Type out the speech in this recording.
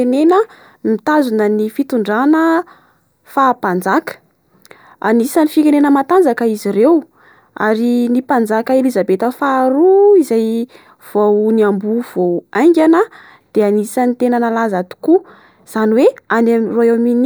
firenena mitazona ny fitondrana fahampajaka. Anisan'ny firenena matanjaka izy ireo. Ary ny mpanjaka Elisabeth faharoa, izay vao niamboho vao haingana, dia anisan'ny tena nalaza tokoa. I zany hoe any Royaume Uni